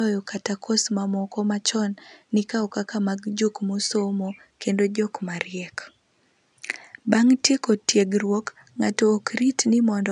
kata kos mamoko machon nikawo kaka mag jok mosomo kendo jok mariek. Bang' tieko tiegruok, ng'ato ok rit mondo